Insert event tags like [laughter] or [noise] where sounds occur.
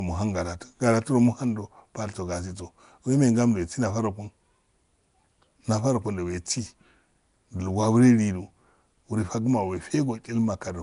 muhangalatugalasido muhandu pal so gasi wemeyengache wesi nafarokun nafarokun dowe shi [unintelligible] wesagunkari